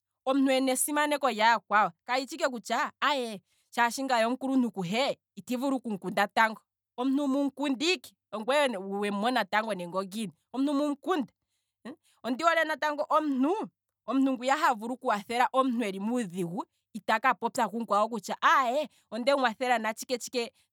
omuntu ena esimaneko lya yakwawo, kashishi ike kutya shaashi ngaye omukuluntu kuhe, itandi vulu okumukunda tango, omuntu mum'kunda ike, ongweye wemu mona tango nenge ongiini, omuntu mum'kunda, ondi hole natango omuntu, omuntu ngwiya ha vulu kukwathela omuntu eli muudhigu, itaka popya kumukwawo kutya aye, ondemu kwathela natshike tshike